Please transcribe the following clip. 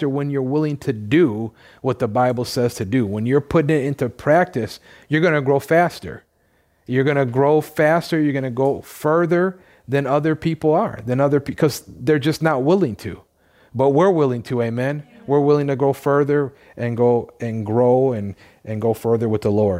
when you're willing to do what the Bible says to do. When you're putting it into practice, you're going to grow faster. You're going to grow faster. You're going to go further than other people are, than other because they're just not willing to. But we're willing to, amen. We're willing to go further and go and grow and, and go further with the Lord.